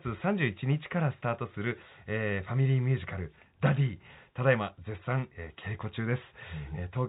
31日からスタートする、えー、ファミリーミュージカルダディ。ただいま絶賛、えー、稽古中です、えー、東